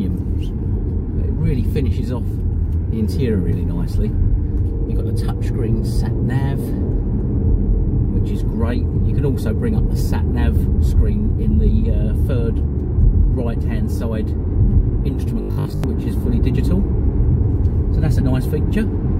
It really finishes off the interior really nicely. You've got the touchscreen sat nav, which is great. You can also bring up the sat nav screen in the uh, third right hand side instrument cluster which is fully digital so that's a nice feature